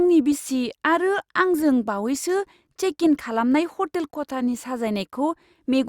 आंनि बिसि आरो आं जों बावैसो चेक इन खालामनाय हटेल खथानि साजायनायखौ मेगन